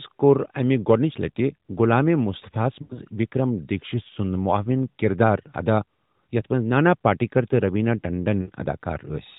كو٘ر أمہِ گۄڈٕنِچہِ لَٹہِ غلامے مصطفیٰ ہَس وکرم دیکشت سُنٛد معاون کِردار ادا ، یَتھ منٛز نانا پاٹیکر تہٕ روینہ ٹنڈنَن اداکٲر ٲسۍ